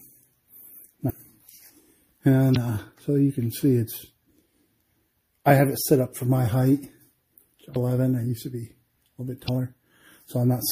And uh, so you can see it's, I have it set up for my height. So 5'11", I used to be a little bit taller. So I'm not